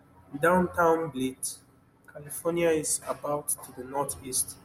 Downtown Blythe, California is about to the northeast.